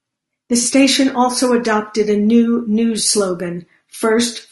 The station also adopted a new news slogan: First,